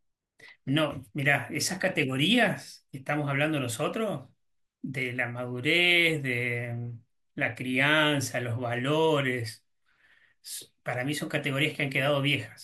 no, mirá, esas categorías que estamos hablando nosotros, de la madurez, de la crianza, los valores, s- para mí son categorías que han quedado viejas,